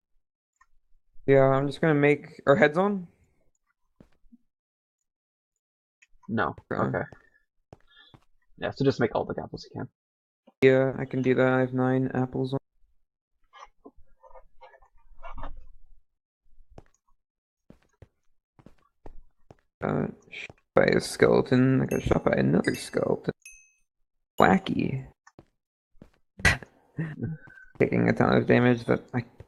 Yeah, I'm just gonna make our heads on. No. Okay. Yeah, so just make all the apples you can. Yeah, I can do that. I have nine apples on. shot by a skeleton. I got shot by another skeleton. Wacky. Taking a ton of damage, but I...